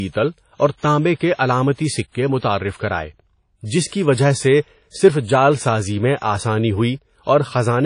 پیتل اور تانبے کے علامتی سکے متعارف کرائے جس کی وجہ سے صرف جعل سازی میں آسانی ہوئی اور خزانے